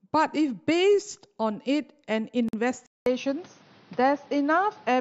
but if based on it and investigations there's enough